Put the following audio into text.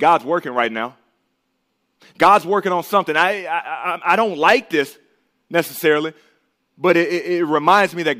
God's working right now. God's working on something. I, I, I don't like this necessarily, but it, it, it reminds me that